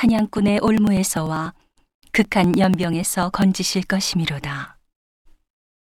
사냥꾼의 올무에서와 극한 연병에서 건지실 것이미로다.